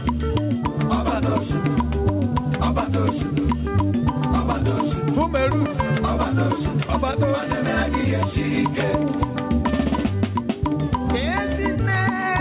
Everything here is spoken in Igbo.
ọbàdọ̀sù ọbàdọ̀sù ọbàdọ̀sù ọbàdọ̀sù fúnmẹ́rù ọbàdọ̀sù ọbàdọ̀sù. ọdẹ mẹ́rin ni yẹn ṣì ń kẹ́.